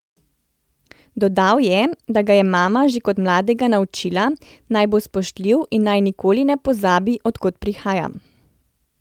Dodal je, da ga je mama že kot mladega naučila, da naj bo spoštljiv in naj nikoli ne pozabi, od kod prihaja.